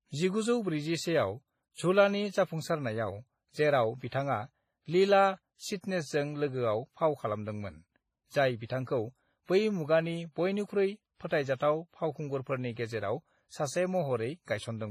"1941आव झूलानि जाफुंसारनाय, जेराव बिथाङा लीला चिटनेसजों लोगोआव फाव खालामदोंमोन, जाय बिथांखौ बै मुगानि बयनिख्रुइ फोथायजाथाव फावखुंगुरफोरनि गेजेराव सासे महरै गायसनदोंमोन।"